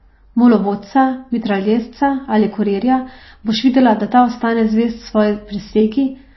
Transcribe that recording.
mulovodca, mitraljezca ali kurirja, boš videla, da ta ostane zvest svoji prisegi,